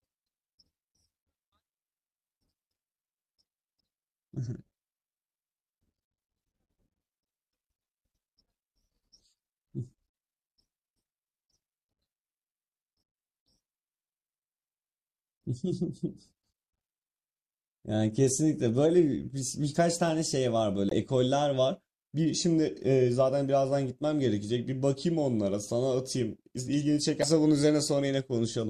Yani kesinlikle böyle bir- birkaç tane şey var böyle ekoller var. Bir şimdi e, zaten birazdan gitmem gerekecek. Bir bakayım onlara, sana atayım. İlgini çekerse bunun üzerine sonra yine konuşalım.